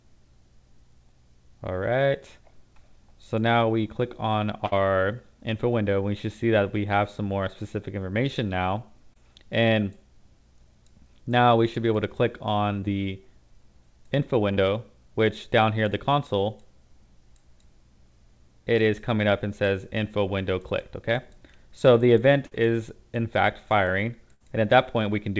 All right. So now we click on our info window. We should see that we have some more specific information now. And now we should be able to click on the info window, which down here, the console, it is coming up and says info window clicked. Okay. So the event is in fact firing. And at that point we can do